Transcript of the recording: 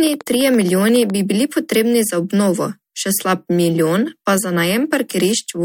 trije milijoni bi bili potrebni za obnovo, še slab milijon pa za najem parkirišč v